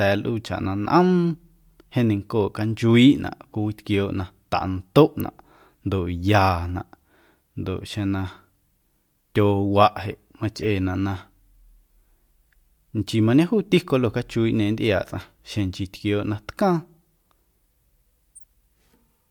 nlꞌuu chaꞌ nꞌoom jeeⁿ neiⁿncooꞌ canchuiiꞌnaꞌ cwiwitquiooꞌ na tandoꞌnaꞌ ndoꞌ yaanaꞌ ndoꞌ xjeⁿ na tyoowaꞌ jeꞌ machꞌeenaꞌ na nchii mañejuuti colo cachuiiꞌñeeⁿ nntꞌiaaꞌ tsꞌaⁿ xeⁿ nchii tquiooꞌ na tcaaⁿ.